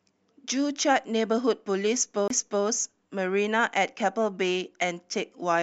Joo Chiat Neighbourhood Police Post Marina at Keppel Bay and Teck Whye